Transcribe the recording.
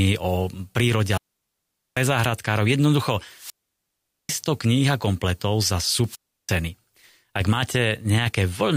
o prírode záhradkárov. Jednoducho kníh a kompletov za super ceny. Ak máte nejaké voľné